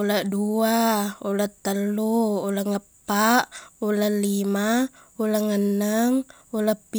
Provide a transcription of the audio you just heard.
uleddua, ulettellu, ulengngeppaq, ulellima, ulengngenneng,